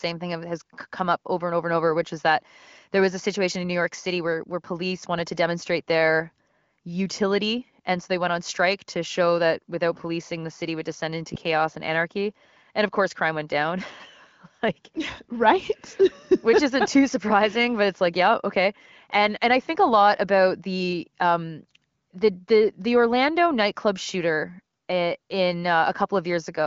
same thing has come up over and over and over, which is that there was a situation in New York City where, where police wanted to demonstrate their utility. And so they went on strike to show that without policing, the city would descend into chaos and anarchy. And of course, crime went down. like right which isn't too surprising but it's like yeah okay and and i think a lot about the um the the the orlando nightclub shooter in uh, a couple of years ago